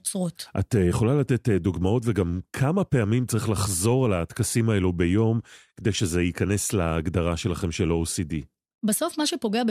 יוצרות. את אה, יכולה לתת אה, דוגמאות וגם כמה פעמים צריך לחזור על הטקסים האלו ביום, כדי שזה ייכנס להגדרה שלכם של OCD. בסוף מה שפוגע